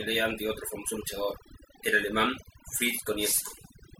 pelea ante otro famoso luchador, el alemán Fritz Konietzko.